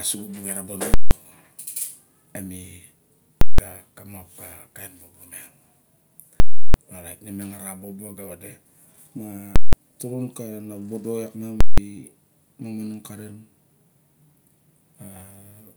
di ga eraba me. em i ga kamap ara bobo ega vade. Moxa turum kana vovodo iak miang mimomorong karen